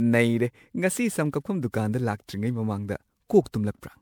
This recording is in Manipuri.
ꯅꯩꯔꯦ! ꯉꯁꯤ ꯁꯝ ꯀꯛꯐꯝ ꯗꯨꯀꯥꯟꯗ ꯂꯥꯛꯇ꯭ꯔꯤꯉꯩ ꯃꯃꯥꯡꯗ ꯀꯣꯛ ꯇꯨꯝꯂꯛꯄ꯭ꯔꯥ?